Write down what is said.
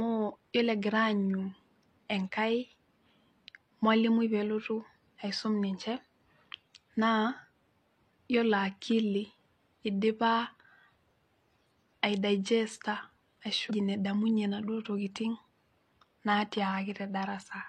yiolo egira aanyu enkae mwalimui peelotu aisum ninche naa yiolo akili idipa ae daijesta ashu nedamunyie naduo tokiting natiakaki te darasa